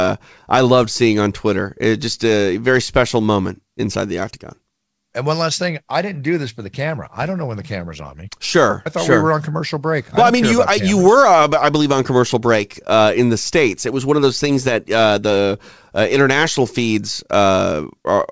i loved seeing on twitter it just a very special moment inside the octagon and one last thing, I didn't do this for the camera. I don't know when the camera's on me. Sure, I thought sure. we were on commercial break. Well, I, I mean, you I, you were, uh, I believe, on commercial break uh, in the states. It was one of those things that uh, the uh, international feeds uh, are,